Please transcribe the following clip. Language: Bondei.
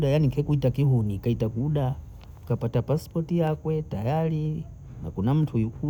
yaani ke kuita kihuni, kaita kuda kapata pasipoti yakwe tayari kuna mtu ikuda